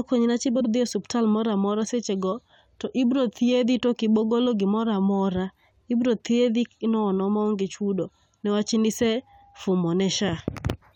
brokonyi ne wach ibrodhie suptal mora mora seche go to ibro thiedhi tokibogolo gimora mora. Ibro thiedhi nono maonge chudo newach nise fumo ne SHA.